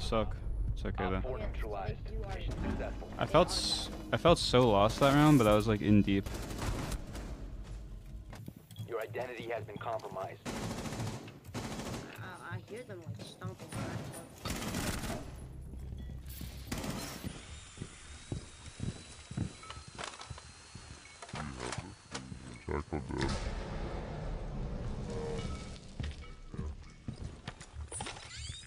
suck. It's okay though. I felt I felt so lost that round, but I was like in deep. Your identity has been compromised. Oh, I, hear them like stomping. you have Jackal dead.